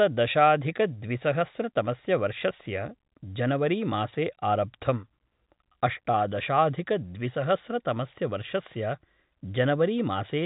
सप्तदशाधिकद्विसहस्रतमस्य वर्षस्य जनवरीमासे आरब्धम्, अष्टादशाधिकद्विसहस्रतमस्य वर्षस्य जनवरीमासे